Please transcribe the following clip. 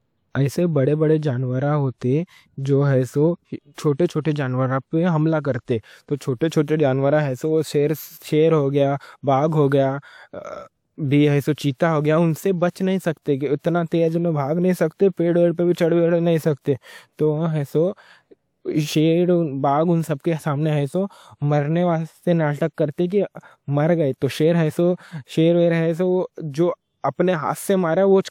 ایسے بڑے بڑے جانوراں ہوتے جو ایسے چھوٹے چھوٹے جانوراں پر حملہ کرتے۔ تو چھوٹے چھوٹے جانوراں ایسے، شیر ہو گیا، باگ ہو گیا، بھی ایسے، چیتا ہو گیا، ان سے بچ نہیں سکتے۔ اتنا تیز میں بھاگ نہیں سکتے، پیڑ ویڑ پر بھی چڑھ ویڑ نہیں سکتے۔ تو ایسے شیر، باگ، ان سب کے سامنے ایسے مرنے واسطے ناٹک کرتے کہ مر گئے۔ تو شیر ایسے، جو اپنے ہاتھ سے مارا